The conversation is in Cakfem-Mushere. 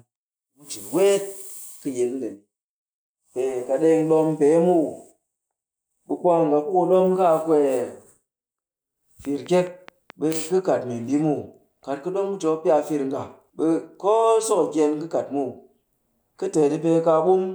mu cin weet kɨ yil ndeni. Pee kat ɗeng ɗom pee muw, be kwaanga ku ka ɗom ka a kwee fir kyek, ɓe ka kat membii muw. Kat ka ɗom ku ti mop pɨ a fir nga, ɓe koo so kɨkyeen, ka kat muw. Ka teet a pee kaa ɓum